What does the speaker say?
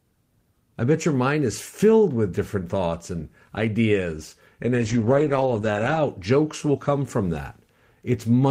I bet your mind is filled with different thoughts and ideas. And as you write all of that out, jokes will come from that. It's much